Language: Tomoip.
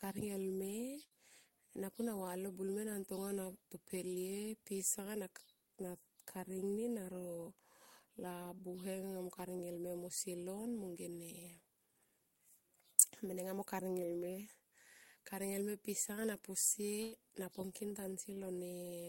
karing elme napu na valo bulme na ntonga nato pelie pisa na karing ni ro labuhe anga mo karing elme mosilon monge ne menenga mo karing e lme karing elme pisa na posie na po ngkin tansi lone ne